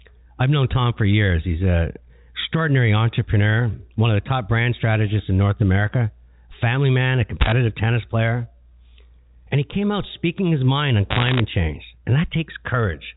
I've known Tom for years. He's an extraordinary entrepreneur, one of the top brand strategists in North America, family man, a competitive tennis player. And he came out speaking his mind on climate change. And that takes courage